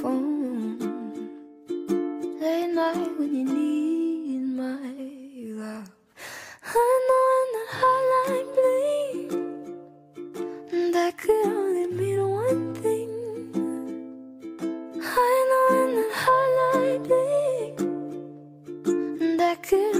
phone Late night when you need my love I know when that hotline bling And I could